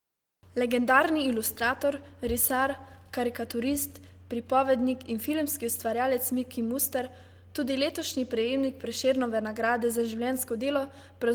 Legendarni ilustrator, risar, karikaturist, pripovednik in filmski ustvarjalec Miki Muster, tudi letošnji prejemnik Prešernove nagrade za življenjsko delo,